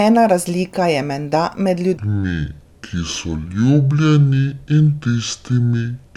ena razlika je menda med ljudmi, ki so ljubljeni, in tistimi,